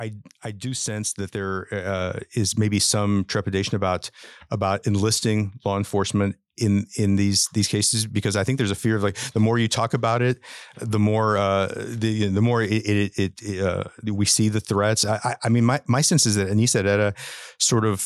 I I do sense that there uh, is maybe some trepidation about about enlisting law enforcement in in these these cases because I think there's a fear of like the more you talk about it, the more uh, the the more it, it, it uh, we see the threats. I, I mean, my my sense is that Anissa Herrera sort of